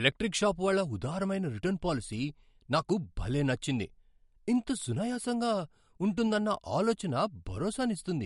Electric shop వాళ్ళ ఉదారమైన return policy నాకు భలేగా నచ్చింది, ఇంత సునాయాసంగా ఉంతుందన్న ఆలోచన భరోసానిస్తుంది.